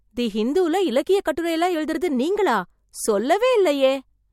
தி இந்துல இலக்கிய கட்டுரைலாம் எழுதறது நீங்களா? சொல்லவே இல்லையே.